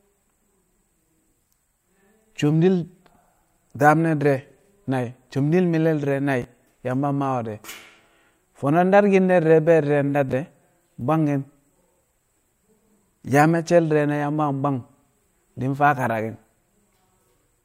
sho̱mdi̱l daam ne̱ di̱re̱ nai̱, sho̱mdi̱l mi̱le̱l di̱re̱ nai̱ Yamba mmaawe̱ de̱ fo̱no̱ dadki̱n ne̱ di̱re̱ be̱ di̱re̱ dad de̱ bwangki̱n yaa me̱cce̱l di̱re̱ na Yamba bwang faa karaki̱n